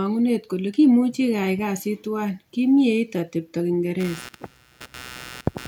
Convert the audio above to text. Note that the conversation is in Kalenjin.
kamanguneet kole kimuchi keyai kasiit tuwan kimieit ateptop kingeresa